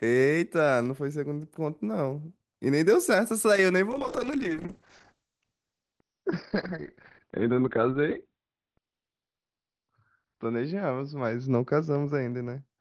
Eita, não foi segundo ponto, não. E nem deu certo essa aí, eu nem vou voltar no livro. Eu ainda não casei, planejamos, mas não casamos ainda, né?